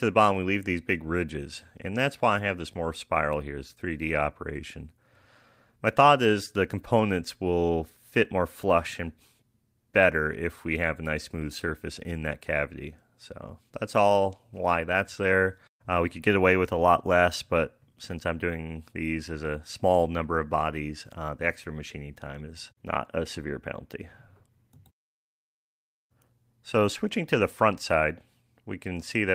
to the bottom, we leave these big ridges. And that's why I have this morph spiral here. here, is 3D operation. My thought is the components will fit more flush and better if we have a nice smooth surface in that cavity. So that's all why that's there. Uh, we could get away with a lot less, but since I'm doing these as a small number of bodies, uh, the extra machining time is not a severe penalty. So switching to the front side, we can see that